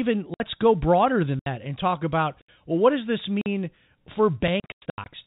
even let's go broader than that and talk about well what does this mean for bank stocks